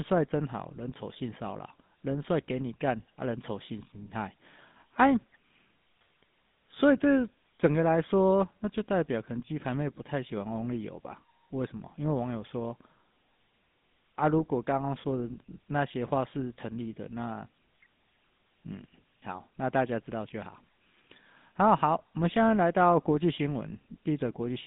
帅真好人丑性骚扰，人帅给你干啊，人丑性心态，哎，所以这整个来说，那就代表可能鸡排妹不太喜欢 Only 有吧？为什么？因为网友说。啊，如果刚刚说的那些话是成立的，那，嗯，好，那大家知道就好。好好，我们现在来到国际新闻，第一则国际新